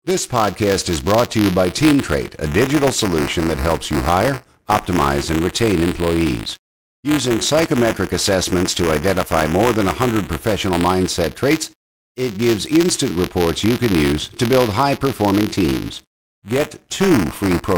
This podcast is brought to you by TeamTrait, a digital solution that helps you hire, optimize, and retain employees. Using psychometric assessments to identify more than 100 professional mindset traits, it gives instant reports you can use to build high performing teams. Get two free